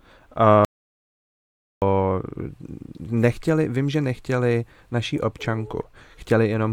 Uh, nebo nechtěli, vím, že nechtěli naší občanku, chtěli jenom